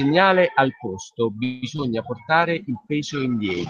segnale "Al posto" bisogna portare il peso indietro,